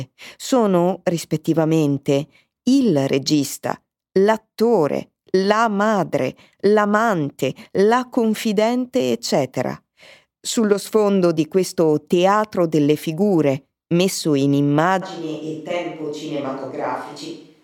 Sono, rispettivamente, il regista, l'attore, la madre, l'amante, la confidente, eccetera. Sullo sfondo di questo teatro delle figure, messo in immagine e tempo cinematografici,